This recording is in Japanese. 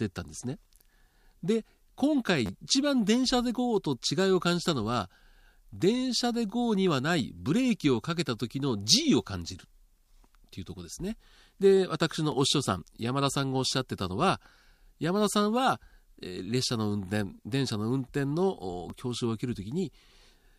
ったんですね。で今回一番電車で GO と違いを感じたのは電車で GO にはないブレーキをかけた時の G を感じるっていうとこですね。で私のお師匠さん山田さんがおっしゃってたのは山田さんは、え列車の運転電車の運転の教習を受ける時に